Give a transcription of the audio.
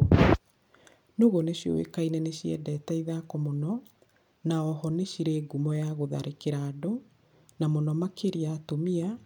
Nũgũ nĩcioĩkaine nĩciendete ithako mũno na oho nĩcirĩ ngumo ya gũtharĩkĩra andũ na mũno makĩria atumia